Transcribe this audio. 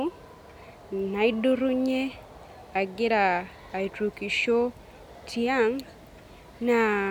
naidurunye agira aitukisho naa